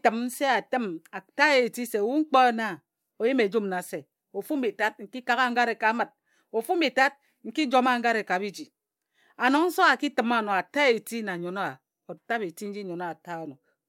tǝm nse owe a ki tǝn a ta ye eti se ebhu m kpo ye wa o yim ejum nna se ofu mbi tat n kagha wa ngare ka amǝt ofu mbi tat n ki jome wa ngare ka biji an nong nse a ki tǝm wa ano a ta wa eti na nnyen owa o tabhe eti nji nnyen owa a ta wa ano